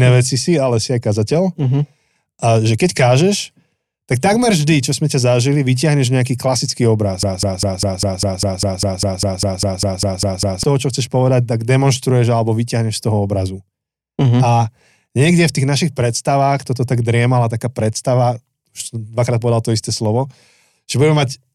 mhm. veci si, ale si aj kázateľ. Uh-huh. Mhm. A že keď kážeš, tak takmer vždy, čo sme ťa zažili, vytiahneš nejaký klasický obraz toho, čo chceš povedať, tak demonstruješ alebo vytiahneš z toho obrazu. Uh-huh. A niekde v tých našich predstavách, toto tak driemala taká predstava, už som dvakrát povedal to isté slovo, že budeme mať